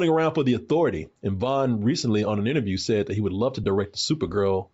around for The Authority, and Vaughn recently on an interview said that he would love to direct the Supergirl,